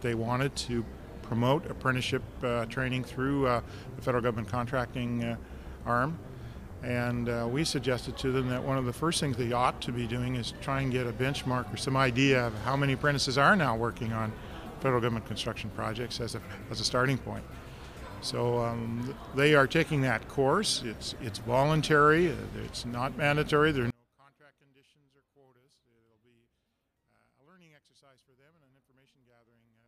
they wanted to promote apprenticeship uh, training through uh, the federal government contracting uh, arm. And uh, we suggested to them that one of the first things they ought to be doing is try and get a benchmark or some idea of how many apprentices are now working on federal government construction projects as a, as a starting point. So um, they are taking that course. It's, it's voluntary, it's not mandatory, there are no contract conditions or quotas. It'll be uh, a learning exercise for them and an information gathering uh,